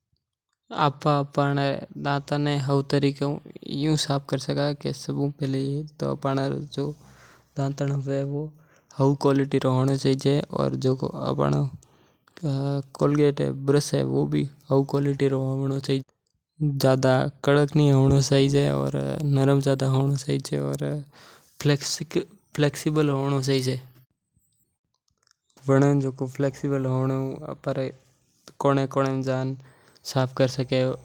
आप आपरे दांत ने हऊ तारिके हुं साफ करवां वास्ते सबा हूं पहली तो दांतां हवे जिको हऊ क्वालिटी रो हवं चहिजे। औऱ ब्रश हवे जिको कालड़ो नी हूंवलो मुलायम हवेणो चहिजे औऱ फ्लेक्सिबल हवेणो चहिजे। दांतां